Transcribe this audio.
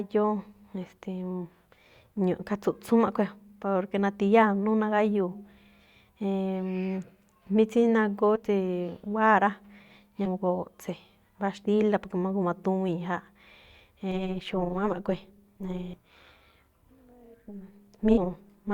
e̱ste̱e̱, ñu̱ꞌ kháa tsu̱ꞌkhún máꞌ khue̱n, poorque nathiyáa̱, nú nagáyúu̱. Mmm mí tsí nagóó, ste̱e̱, wáa rá, go̱o̱ꞌtse̱, mbáa xtíla̱ poke ma̱goo ma̱tuwii̱n jaa̱. E̱e̱n xu̱wán máꞌ khue̱n. E̱e̱n míxtu̱u̱n,